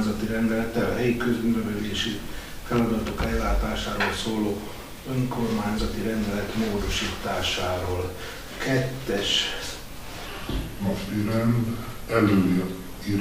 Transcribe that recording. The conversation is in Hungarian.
rendelettel a helyi közművelési feladatok ellátásáról szóló önkormányzati rendelet módosításáról. Kettes napirend, előirányzat